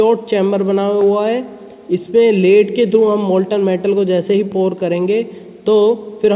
short chamber बना हुआ है इसमें लेट के थ्रू हम मोल्टन मेटल को जैसे ही पोर करेंगे तो फिर